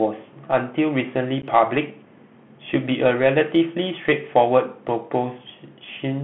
was until recently public should be a relatively straightforward